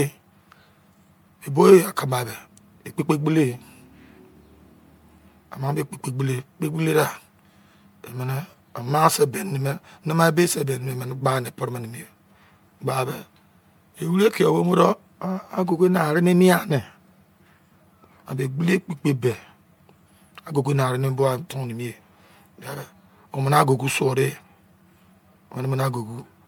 eboye ekpe kpo gbole ye ama me ekpe ekpo gbole ye kpe gbele de emene ama se bene me nama ebe mere gba ne pre mene me ye gba be wiri kiyo bo moro ah agugu enare eniyn ne an egbele kpu kpu be agugu enare ne tunu me ye omene agugu syode omene agugu